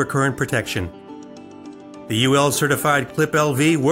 overcurrent protection. The UL certified Clip LV works